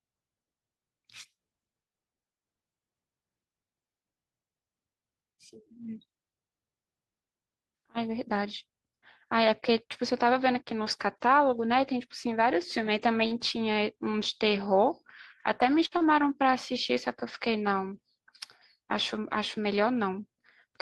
Sim. Ai, verdade. Ah, é porque, tipo, se eu tava vendo aqui nos catálogos, né? Tem, tipo, assim, vários filmes. Aí também tinha um de terror. Até me chamaram pra assistir, só que eu fiquei, não, acho, acho melhor não. Porque